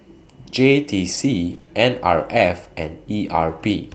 J T C N R F and E R P